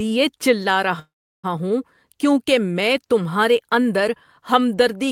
لیے چلا رہا ہوں کیونکہ میں تمہارے اندر ہمدردی